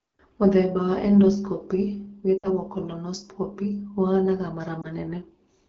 Mũthemba wa endoscopy wĩtagwo colonoscopy ũhanaga mara manene.